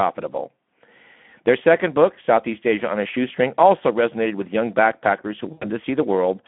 profitable. Their second book, Southeast Asia on a Shoestring, also resonated with young backpackers who wanted to see the world